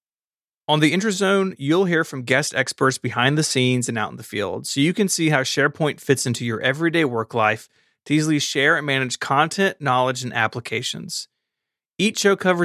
On the Intrazone, you'll hear from guest experts behind the scenes and out in the field, so you can see how SharePoint fits into your everyday work life to easily share and manage content, knowledge, and applications. Each show covers